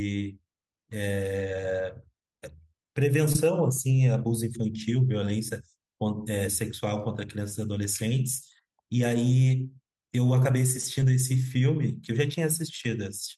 é, Prevenção, assim, a abuso infantil, violência con- eh, sexual contra crianças e adolescentes. E aí eu acabei assistindo esse filme, que eu já tinha assistido, assisti